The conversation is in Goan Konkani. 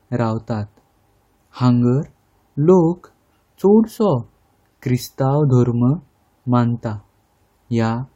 रावतात। हांगर लोक चोडसो ख्रिस्ताव धर्म मान्ता। ह्या